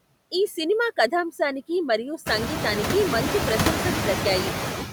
ఈ సినిమా కథాంశానికి మరియు సంగీతానికి మంచి ప్రశంసలు దక్కాయి.